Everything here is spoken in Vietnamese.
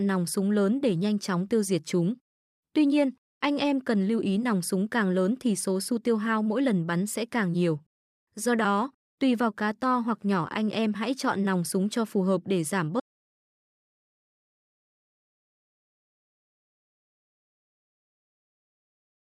nòng súng lớn để nhanh chóng tiêu diệt chúng. Tuy nhiên, anh em cần lưu ý nòng súng càng lớn thì số xu tiêu hao mỗi lần bắn sẽ càng nhiều. Do đó, tùy vào cá to hoặc nhỏ anh em hãy chọn nòng súng cho phù hợp để giảm bớt